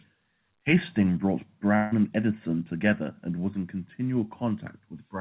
Hasting brought Brown and Edison together and was in continual contact with